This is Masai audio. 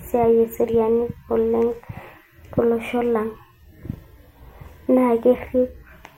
esiai eseriani oleng' tolosho lang' naa kerrip